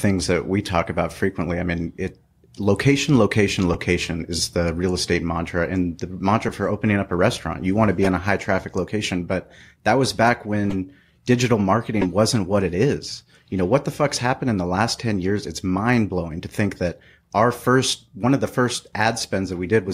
things that we talk about frequently. I mean, it location, location, location is the real estate mantra and the mantra for opening up a restaurant. You want to be in a high traffic location, but that was back when digital marketing wasn't what it is. You know, what the fuck's happened in the last 10 years? It's mind blowing to think that our first one of the first ad spends that we did was